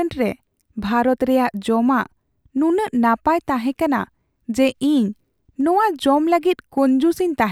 ᱨᱮ ᱵᱷᱟᱨᱚᱛ ᱨᱮᱭᱟᱜ ᱡᱚᱢᱟᱜ ᱱᱩᱱᱟᱹᱜ ᱱᱟᱯᱟᱭ ᱛᱟᱦᱮᱸ ᱠᱟᱱᱟ ᱡᱮ ᱤᱧ ᱱᱚᱶᱟ ᱡᱚᱢ ᱞᱟᱹᱜᱤᱫ ᱠᱚᱧᱡᱩᱥ ᱤᱧ ᱛᱟᱦᱮᱸ